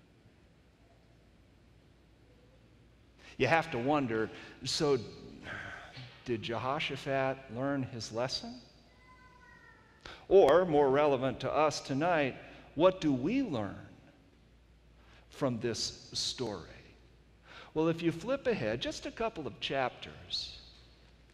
You have to wonder so, did Jehoshaphat learn his lesson? Or, more relevant to us tonight, what do we learn from this story? Well, if you flip ahead just a couple of chapters,